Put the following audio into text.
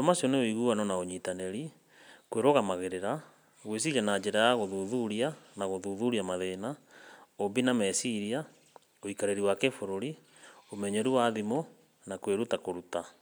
macio nĩ ũiguano na ũnyitanĩri, kwĩrũgamagĩrĩra, gwĩciria na njĩra ya gũthuthuria na gũthuthuria mathĩna, ũũmbi na meciria, ũikarĩri wa kĩbũrũri, ũmenyeru wa thimũ, na kwĩruta kwĩruta.